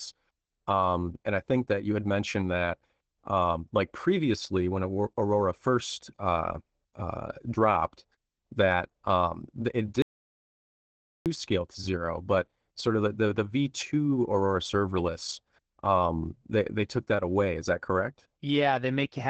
Um, and I think that you had mentioned that um, like previously when Aurora first uh, uh, dropped that um, it did scale to zero, but sort of the, the, the V2 Aurora serverless, um, they, they took that away. Is that correct? Yeah, they make you